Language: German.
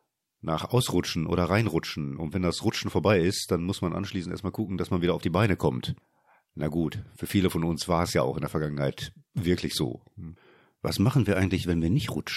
Nach Ausrutschen oder Reinrutschen. Und wenn das Rutschen vorbei ist, dann muss man anschließend erstmal gucken, dass man wieder auf die Beine kommt. Na gut, für viele von uns war es ja auch in der Vergangenheit wirklich so was machen wir eigentlich, wenn wir nicht rutschen?